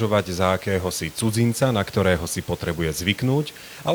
za akéhosi cudzinca, na ktorého si potrebuje zvyknúť, alebo